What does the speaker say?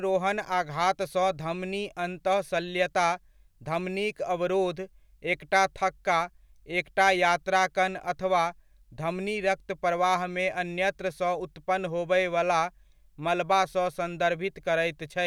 आघातसँ धमनी अन्तःशल्यता, धमनीक अवरोध, एकटा थक्का, एकटा यात्रा कण अथवा धमनी रक्तप्रवाहमे अन्यत्रसँ उत्पन्न होबयवला मलबासँ सन्दर्भित करैत छै।